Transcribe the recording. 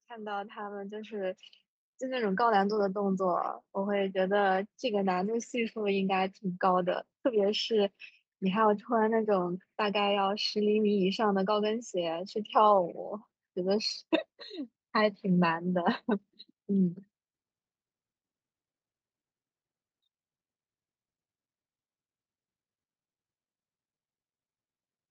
看到他们就是就那种高难度的动作，我会觉得这个难度系数应该挺高的，特别是你还要穿那种大概要十厘米以上的高跟鞋去跳舞，觉得是 还挺难的，嗯。